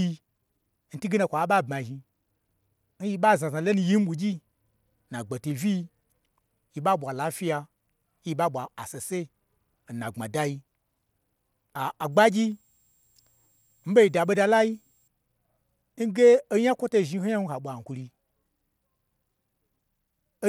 ntwuge na kwaɓa bmazhni, nyi ɓa znazna lonu n yin ɓwugyi, n na gbetwu uyii, yi ɓa ɓwa lafyiya, yi ɓa ɓwa asese n na gbma dai. Aaa, a gbagyi, mii ɓeida ɓoda lai, nge onya n kwo to zhni ho nya, ha ɓwa hankuri,